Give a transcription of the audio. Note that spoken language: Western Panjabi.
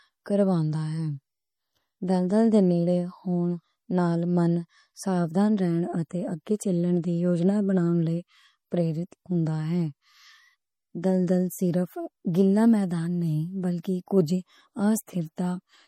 Current age. والتا تھے ملی ہوم لائل لمنس وائل تین اے، تھےیا کِتھا لُتھی جولو بَلونگلی، پریتھ تولا تاں اویا، صرف فلمِنگ، ویل جِک وُگی آسکتھتا